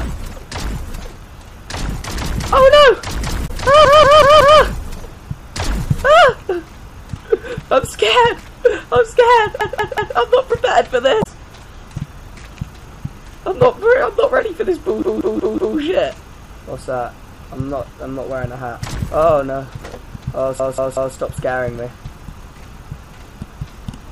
scared! I'm scared! I'm not prepared for this! I'm not I'm not ready for this bullshit. What's that? I'm not I'm not wearing a hat. Oh no. Oh stop scaring me. If